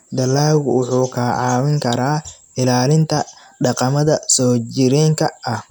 Dalaggu wuxuu kaa caawin karaa ilaalinta dhaqamada soo jireenka ah.